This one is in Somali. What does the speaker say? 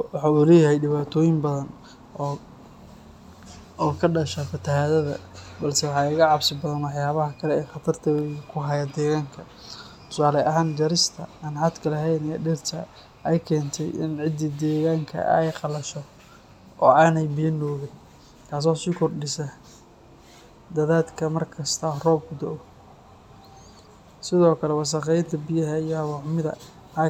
waxa uu leeyahay dhibaatooyin badan oo ka dhasha fatahaadaha, balse waxa iga cabsi badan waxyaabaha kale ee khatarta weyn ku haya deegaanka. Tusaale ahaan, jarista aan xadka lahayn ee dhirta ayaa keentay in ciidii deegaanka ay qallasho oo aanay biyo nuugin, taasoo sii kordhisa daadadka markasta oo roobku da'o. Sidoo kale, wasakheynta biyaha iyo hawo xumida